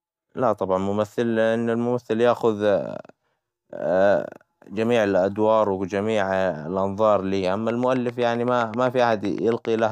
لا طبعاً، ممثل لأن الممثل ياخد، جميع الأدوار، وجميع الأنظار اللي، أما المؤلف يعني ما، ما في أحد يلقي له